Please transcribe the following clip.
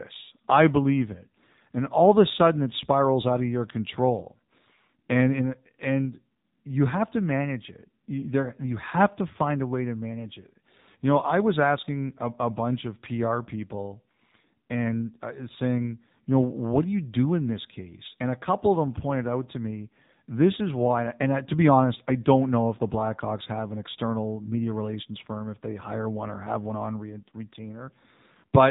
this. I believe it. And all of a sudden it spirals out of your control. And, and, and you have to manage it. You, there, you have to find a way to manage it. You know, I was asking a, a bunch of PR people and uh, saying, you know, what do you do in this case? And a couple of them pointed out to me, this is why. And to be honest, I don't know if the Blackhawks have an external media relations firm, if they hire one or have one on re- retainer. But